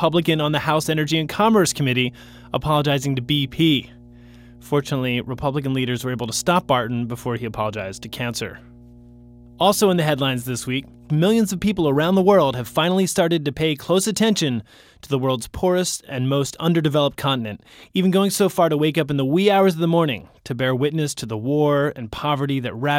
Republican on the House Energy and Commerce Committee, apologizing to BP. Fortunately, Republican leaders were able to stop Barton before he apologized to cancer. Also in the headlines this week, millions of people around the world have finally started to pay close attention to the world's poorest and most underdeveloped continent, even going so far to wake up in the wee hours of the morning to bear witness to the war and poverty that